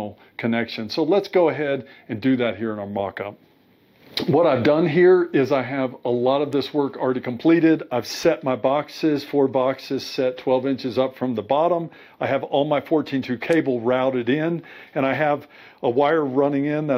connection. So let's go ahead and do that here in our mock-up what I've done here is I have a lot of this work already completed. I've set my boxes, four boxes set 12 inches up from the bottom. I have all my 14-2 cable routed in and I have a wire running in,